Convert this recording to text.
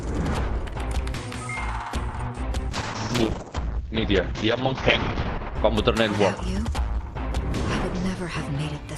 Whoa, media. dia. menghack komputer network. You, I would never have made it this